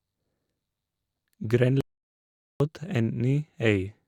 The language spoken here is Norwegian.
Grønland fått en ny øy.